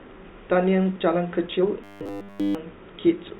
Dunearn Jalan Kechil and Yan Kit